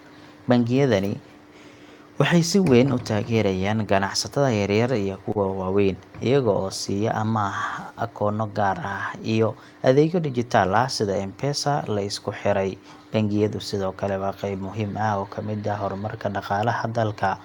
Bangiyadani waxay si weyn u taageeraan ganacsatada yaryar iyo kuwa waaweyn, iyaga oo siiya amaah, akoonno gaar ah, iyo adeegyo dijitaal ah sida M-Pesa la isku xiray. Bangiyadu sidoo kale waa qayb muhiim ah oo ka mid ah horumarka dhaqaalaha dalka.